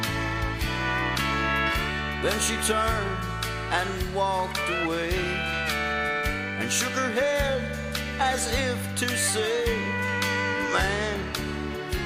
Then she turned and walked away and shook her head as if to say, Man,